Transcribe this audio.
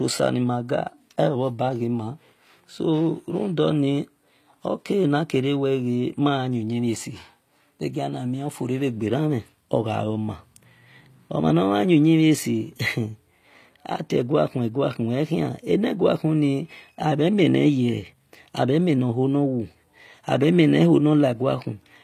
osa ni maga wo bhobahima so rundor ni oke ma-gha yin uyi-mhie si wel dor kere ofure ogha oma omhan nor mhan yin uyimh3si atei egua khun egua khu ekhian ene-gua khuni abhemie neye bhe mie nor ho nor wu abhe mie ne ho neghe na gua khun